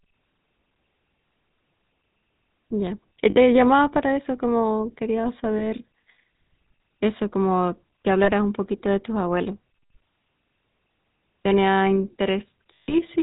Ya. Y te llamaba para eso, como quería saber. Eso, como que hablaras un poquito de tus abuelos. Tenía interés. Sí, sí,